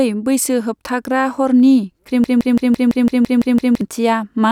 बैसो होबथाग्रा हरनि क्रिमखौ नेमखान्थिया मा?